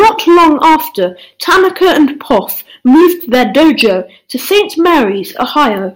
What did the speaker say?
Not long after, Tanaka and Poff moved their dojo to Saint Marys, Ohio.